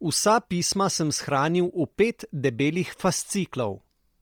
Vsa pisma sem shranil v pet debelih fasciklov.